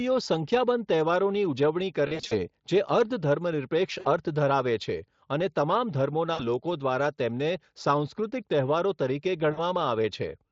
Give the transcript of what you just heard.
સંખ્યાબંધ તહેવારોની ઉજવણી કરે છે, જે અર્ધ ધર્મનિરપેક્ષ અર્થ ધરાવે છે અને તમામ ધર્મોના લોકો દ્વારા તેમને સાંસ્કૃતિક તહેવારો તરીકે ગણવામાં આવે છે.